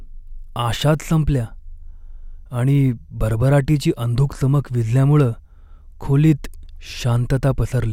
आशाच संपल्या आणि भरभराटीची अंधुक चमक विझल्यामुळं खोलीत शांतता पसरली.